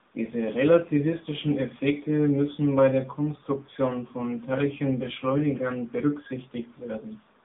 Diese relativistischen Effekte müssen bei der Konstruktion von Teilchenbeschleunigern berücksichtigt werden.